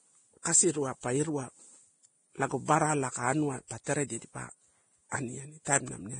kasirua pa irua lago barala ka anua pa teredia dipa aniani taim namini